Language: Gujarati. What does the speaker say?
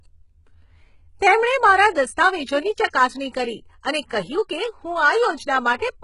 તેમણે મારા દસ્તાવેજોની ચકાસણી કરી અને કહ્યું કે હું આ યોજના માટે